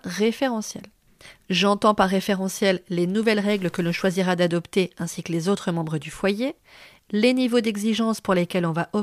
référentiel. J'entends par référentiel les nouvelles règles que l'on choisira d'adopter ainsi que les autres membres du foyer, les niveaux d'exigence pour lesquels on va